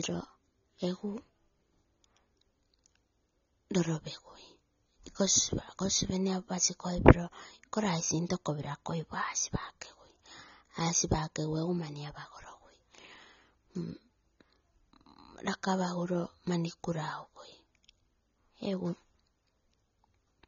egu lolopegui. Ako saucepan koro apuu pasikoipino iko rice egu akoi upaa kopiro lolopegui asipakegu egu manirakapagugui. Eguu